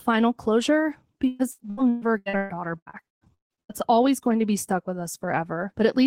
final closure because we'll never get our daughter back. That's always going to be stuck with us forever. But at